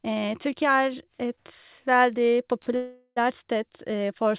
Tyrkia er et veldig populært sted for